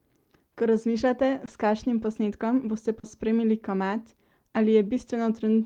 Ko razmišljate, s kakšnim posnetkom boste pospremili komad, ali je bistveno trenutno